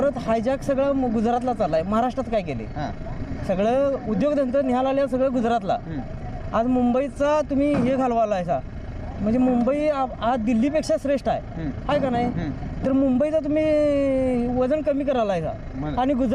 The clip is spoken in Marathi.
परत हायजॅक सगळं गुजरातला चाललाय महाराष्ट्रात काय केले सगळं सगळं उद्योगधंदा आलेलं सगळं गुजरातला आज मुंबईचा तुम्ही हे घालवाला आहे म्हणजे मुंबई आज दिल्लीपेक्षा श्रेष्ठ आहे आहे का नाही तर मुंबईचा तुम्ही वजन कमी करायला आहे आणि गुजरातला